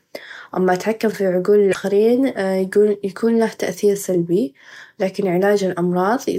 أما التحكم في عقول الآخرين يكون لاه تأثير سلبي لاكن علاچ الأمراظ